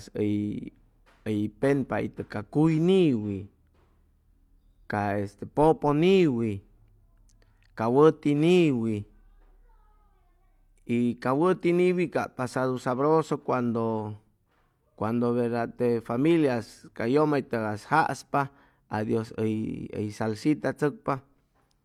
hʉy penpa itʉ ca cuy niwi ca este pʉpʉ niwi, ca wʉti niwi y ca wʉti niwi cap pasadu sabroso cuando cuando verda te familia cay yʉmaytʉgay jaspa adios hʉy hʉy salsita tzʉcpa